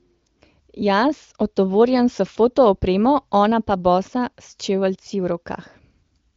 Jaz otovorjen s fotoopremo, ona pa bosa, s čeveljci v rokah.